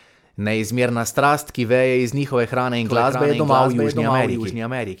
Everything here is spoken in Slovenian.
Neizmerna strast, ki veje iz njihove hrane in glasbe, je doma v Južni Ameriki.